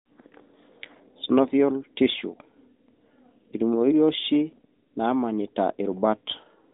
Synovial tissue(imorioshi namanita irubat)